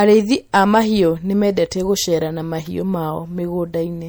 Arĩithi a mahiũ nĩ mendete gũceera na mahiũ mao mĩgũnda-inĩ.